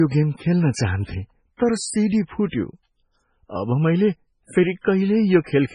Game खेल्न चाहन्थेँ तर सिडी फुट्यो। अब मैले फेरि कहिल्यै यो खेल